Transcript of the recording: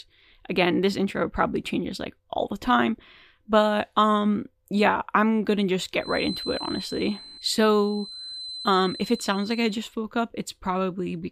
Again, this intro probably changes like all the time, but um yeah, I'm going to just get right into it honestly. So um if it sounds like I just woke up, it's probably